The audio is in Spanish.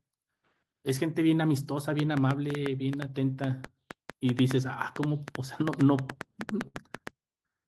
es gente bien amistosa, bien amable, bien atenta. Y dices, ah, ¿cómo? O sea, no, no,